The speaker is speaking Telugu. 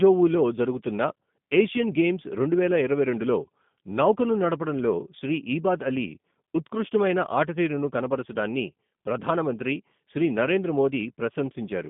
ఝోవూలో జరుగుతున్న ఏషియన్ గేమ్స్ రెండువేల ఇరవైరెండులో నౌకను నడపడంలో శ్రీ ఈబాద్ అలీ ఉత్కృష్టమైన ఆటతీరును కనబరచడాన్ని ప్రధాన మంత్రి శ్రీ నరేంద్ర మోదీ ప్రశంసించారు.